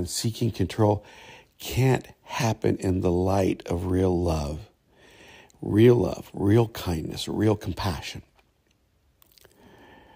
seeking control can't happen in the light of real love. Real love, real kindness, real compassion.